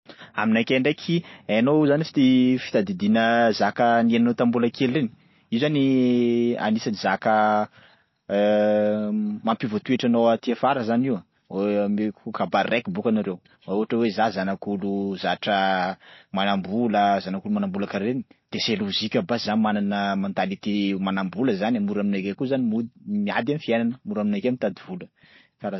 Aminakay ndraiky hainao zany fite- fitadidiana zaka am'ianao tam'mbola kely reny, io zany anisany zaka mampiovy toetranao aty afara zany io ameko kabary raiky bôka anareo raha ohatra hoe za zanak'olo zatra manam-bola, zanak'olo manam-bola karaha reny de c'est lôzika basy za manana mentalité manam-bola zany e mora aminakay koa zany mo- miady am'fiaina, mora aminakay mitady vola karaha za-.